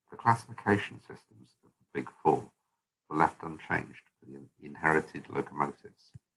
The classification systems of the 'Big Four' were left unchanged for the inherited locomotives.